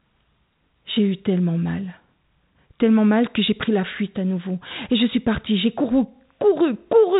J'ai eu tellement mal, tellement mal que j'ai pris la fuite à nouveau. Et je suis partie, j'ai couru, couru, couru,